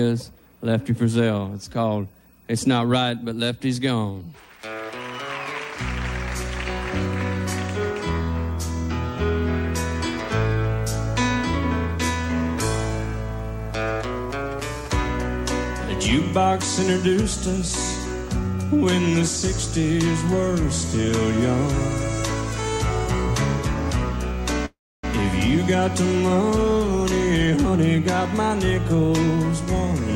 his, Lefty Frizzell. It's called It's Not Right, but Lefty's Gone. jukebox introduced us when the 60s were still young. If you got the money, honey, got my nickels one